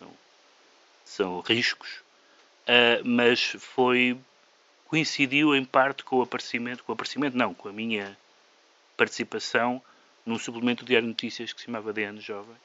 são, são riscos, uh, mas foi coincidiu em parte com o aparecimento, com o aparecimento não, com a minha participação num suplemento Diário de Notícias que se chamava DN Jovem,